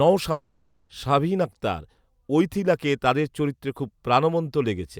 নওশাবা, শাহীন আকতার, ঈথিলাকে তাদের চরিত্রে খুব প্রাণবন্ত লেগেছে